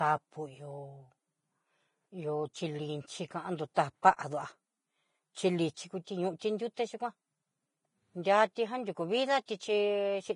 sapo yo- yo chilinxhi, kando ta'apadúa xhikuchilio tinyuté xhikoan yatejan yukuvidnati chí